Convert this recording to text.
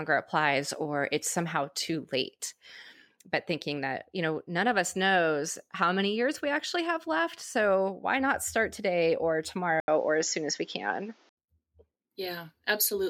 applies or it's somehow too late but thinking that you know none of us knows how many years we actually have left so why not start today or tomorrow or as soon as we can yeah, absolutely.